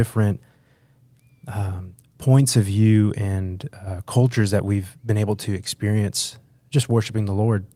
different um, points of view and uh, cultures that we've been able to experience just worshiping the Lord